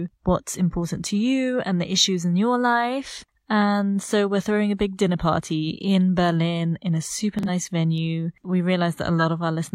what's important to you and the issues in your life. And so we're throwing a big dinner party in Berlin in a super nice venue. We realize that a lot of our listeners